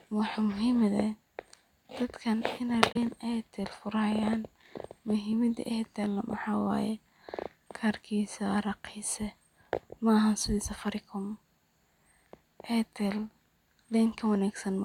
Waxa muhiimada ee dadkan iney leen airtel furanayan muhiimada airtel waxa waye karkisa waraqisa maahan sidii Safaricom, airtel leen kawagnsan